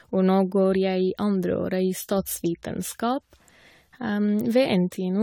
Og nå går jeg andre året i statsvitenskap ved NTNU.